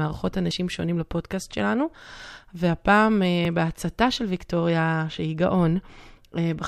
מארחות אנשים שונים לפודקאסט שלנו, והפעם אה, בהצתה של ויקטוריה, שהיא גאון,